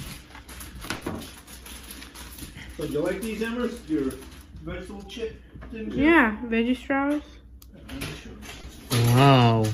So do you like these embers? Your vegetable chip things? Yeah, veggie straws. Wow.